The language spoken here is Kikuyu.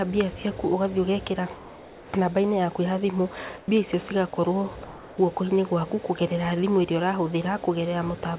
mbia ciaku, ũgathiĩ ũgekĩra namba-inĩ yaku yathimũ, mbia icio cigakorwo guoko-inĩ gwaku kũgerera thimũ ĩrĩa ũrahũthĩra, kũgerera mũtambo